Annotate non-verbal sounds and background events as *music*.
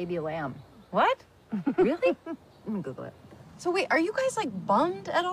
baby lamb. What? Really? *laughs* Let me Google it. So wait, are you guys like bummed at